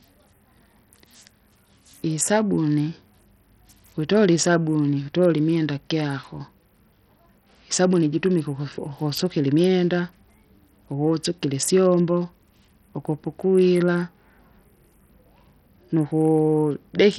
isabuni, witola isabuni wutola imwenda gyako isabuni jitumika ukufu- ukusukila imwenda, ukusukila isyomnbo, ukupukwira, nukuu- dekira